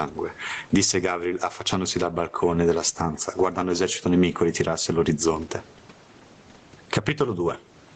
sangue disse Gavril affacciandosi dal balcone della stanza, guardando l'esercito nemico ritirarsi all'orizzonte. Capitolo 2